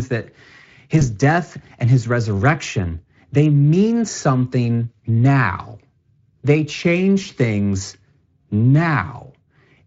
that his death and his resurrection, they mean something now. They change things now.